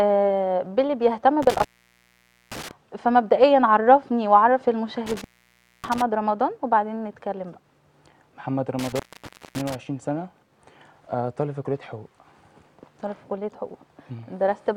آه باللي بيهتم فمبدئيا عرفني وعرف المشاهدين محمد رمضان وبعدين نتكلم بقى محمد 22 سنة آه، طالب في كلية حقوق طالب في كلية حقوق درست